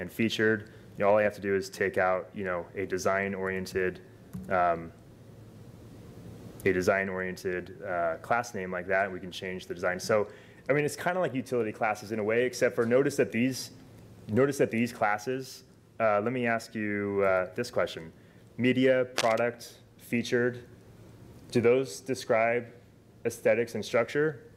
and featured. You know, all I have to do is take out, you know, a design-oriented, um, a design-oriented uh, class name like that, and we can change the design. So, I mean, it's kind of like utility classes in a way, except for notice that these, notice that these classes uh, let me ask you uh, this question. Media, product, featured, do those describe aesthetics and structure,